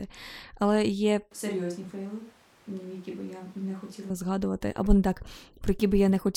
Але є серйозні фейли, які би я не хотіла згадувати, або не так, про які би я не хотіла